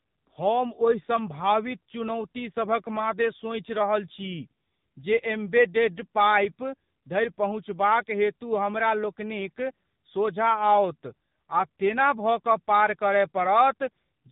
हम ओहि सम्भावित चुनौती सभक मादे सोचि रहल छी जे एम्बेडेड पाइप धरि पहुँचबाक हेतु हमरा लोकनिक सोझाँ आओत आ तेना भऽ कऽ पार करय पड़त